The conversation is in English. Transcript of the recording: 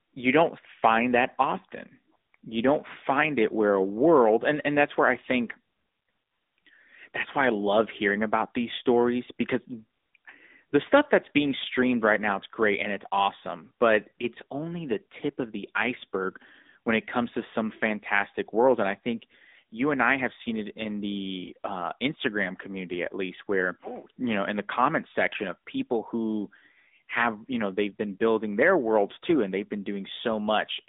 you don't find that often. You don't find it where a world, and and that's where I think that's why I love hearing about these stories because the stuff that's being streamed right now it's great and it's awesome, but it's only the tip of the iceberg when it comes to some fantastic worlds. And I think you and I have seen it in the uh, Instagram community at least, where you know in the comments section of people who have you know they've been building their worlds too, and they've been doing so much